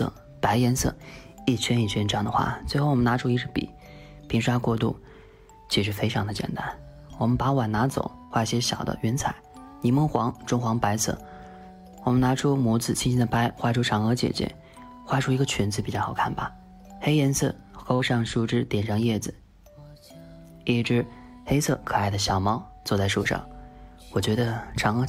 色、白颜色，一圈一圈这样的画。最后我们拿出一支笔，平刷过渡，其实非常的简单。我们把碗拿走，画些小的云彩，柠檬黄、中黄、白色。我们拿出模子，轻轻的拍，画出嫦娥姐姐，画出一个裙子比较好看吧。黑颜色勾上树枝，点上叶子。一只黑色可爱的小猫。坐在树上，我觉得嫦娥